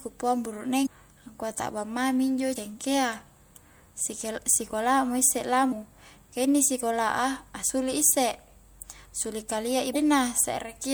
ku paoang burukneng angkua takbang mami injo cengkea si-sikola' mo isse lamung ka inni sikola' a, asuli isse suli kalia i ballinna, sere